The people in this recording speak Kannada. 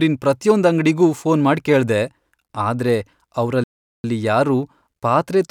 ಊರಿನ್ ಪ್ರತಿಯೊಂದ್ ಅಂಗ್ಡಿಗೂ ಫೋನ್ ಮಾಡ್ ಕೇಳ್ದೆ, ಆದ್ರೆ ಅವ್ರಲ್ಲಿ ಯಾರೂ ಪಾತ್ರೆ